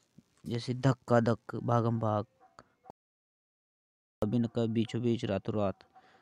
जैसे धक्का धक भागम भाग कभी न कभी बीचों बीच रातों रात